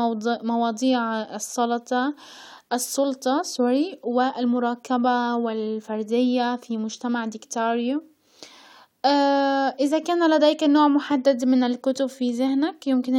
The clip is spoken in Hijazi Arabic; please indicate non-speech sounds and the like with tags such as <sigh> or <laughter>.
مواضيع السلطة-السلطة سوري والمراقبة والفردية في مجتمع ديكتاريو. <hesitation> ازا كان لديك نوع محدد من الكتب في زهنك يمكنني